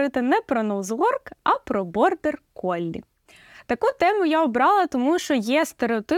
не про ноузворк, а про бордер коллі. Таку тему я обрала, тому що є стереотип,